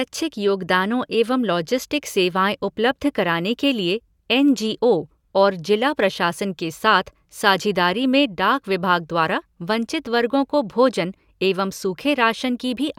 स्वैच्छिक योगदानों एवं लाॅजिस्टिक सेवाएं उपलब्ध कराने के लिए एन जी ओ और जिला प्रशासन के साथ साझीदारी में डाक विभाग द्वारा वंचित वर्गों को भोजन एवं सूखे राशन की भी